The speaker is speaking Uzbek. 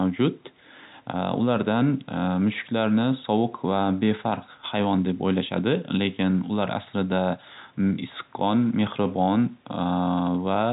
mavjud ulardan mushuklarni sovuq va befarq hayvon deb o'ylashadi lekin ular aslida issiqqon mehribon va